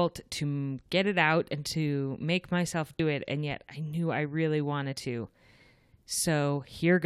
to get it out and to make myself do it, and yet I knew I really wanted to. So here